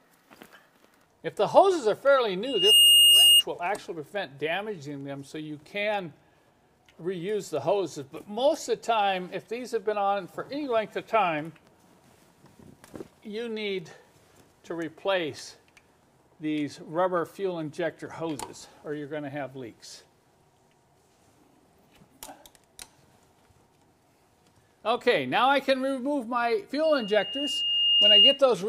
If the hoses are fairly new, this wrench will actually prevent damaging them so you can reuse the hoses. But most of the time, if these have been on for any length of time, you need to replace these rubber fuel injector hoses or you're going to have leaks. Okay, now I can remove my fuel injectors. When I get those